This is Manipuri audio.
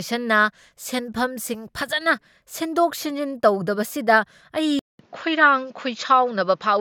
ꯑꯦꯁꯣꯁ꯭ꯌꯦꯁꯟꯅ ꯁꯦꯟꯐꯝꯁꯤꯡ ꯐꯖꯅ ꯁꯤꯟꯗꯣꯛ ꯁꯤꯟꯖꯤꯟ ꯇꯧꯗꯕꯁꯤꯗ ꯑꯩ ꯈꯣꯏꯔꯥꯡ ꯈꯣꯏꯁꯥꯎꯅꯕ ꯐꯥꯎꯏ꯫